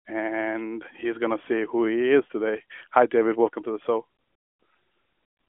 and he's gonna say who he is today. Hi, David. Welcome to the show.